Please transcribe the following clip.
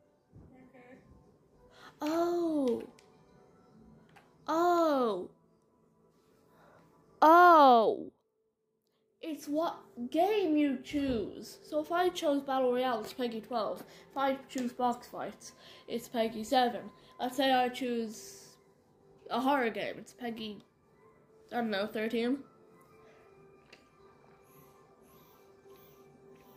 Okay. Oh. Oh. Oh. It's what game you choose. So if I chose Battle Royale, it's PEGI 12. If I choose box fights, it's PEGI 7. Let's say I choose a horror game, it's PEGI, I don't know, 13.